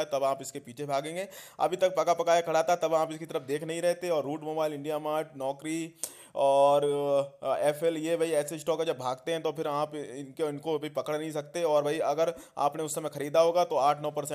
है तब आप इसके पीछे भागेंगे अभी तक पका पकाया खड़ा था तब आप इसकी तरफ देख नहीं रहे और रूट मोबाइल इंडिया मार्ट नौकरी और एफ एल ये भाई ऐसे स्टॉक है जब भागते हैं तो फिर आप इनके इनको भी पकड़ नहीं सकते और भाई अगर आपने उस समय खरीदा होगा तो आठ नौ परसेंट